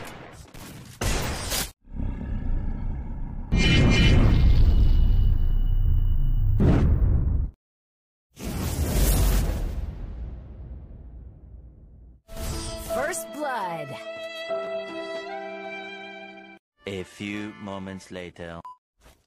First blood. A few moments later.